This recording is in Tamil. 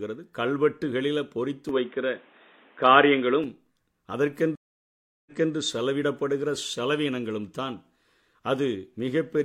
கல்வெட்டுகளில் பொறித்து வைக்கிற காரியங்களும் அதற்கென்று செலவிடப்படுகிற செலவினங்களும் தான் அது மிகப்பெரிய